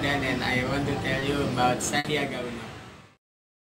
and I want to tell you about Sandiaga Uno.